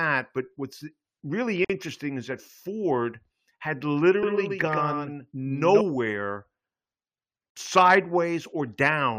that, but what's really interesting is that Ford had literally gone nowhere sideways or down